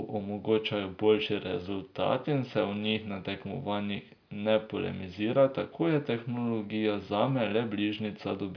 omogočajo boljši rezultat in se o njih na tekmovanjih ne polemizira, tako je tehnologija zame le bližnjica do